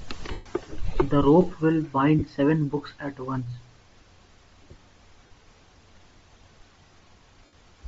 The rope will bind the seven books at once.